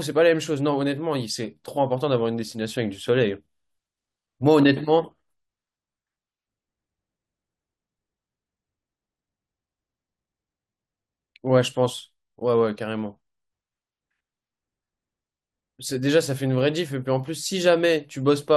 que c'est pas la même chose. Non, honnêtement, il- c'est trop important d'avoir une destination avec du soleil. Moi, honnêtement, ouais, je pense. Ouais, ouais, carrément. C'est, déjà, ça fait une vraie diff, et puis en plus, si jamais tu bosses pas,